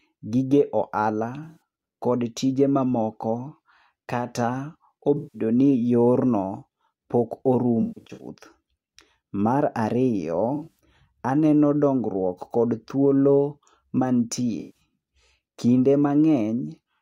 gige ohala kod tije mamoko kata obedo ni yorno pok orumo chuth. Mar ariyo, aneno dongruok kod thuolo mantie. Kinde mang'eny,